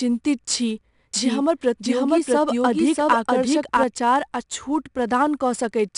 चिन्तित छी जे हमर प्रतियोगीसभ अधिक आकर्षक प्रचार आ छूट प्रदान कऽ सकैत